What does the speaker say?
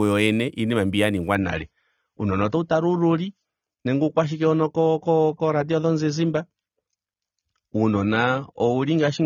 kuyo yene. Iinima mbi ya ningwa nale. Uunona otawu tala uululi nenge uukwashike mbono ko- ko radio dhomuzizimba. uunona ouli ngaashingeyi